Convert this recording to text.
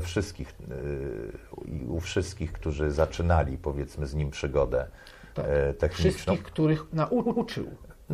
wszystkich, u wszystkich, którzy zaczynali, powiedzmy, z nim przygodę tak. techniczną. Wszystkich, których nauczył.